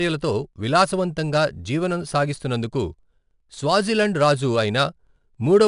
భార్యలతో విలాసవంతంగా జీవన సాగిస్తున్నందుకు, స్వాజిలండ్ రాజు అయిన మూడవ